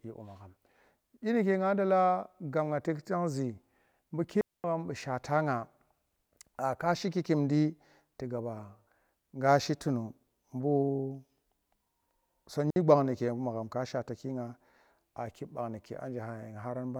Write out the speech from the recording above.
bu magham, nga ndola gammnga tuk tang zi buke magham bu shata nga a kashi ki kimdi tuga ba nga shi tunu nbau songi gwang nuge magham ka shata ki nga a kib bang mike a nje nga kharan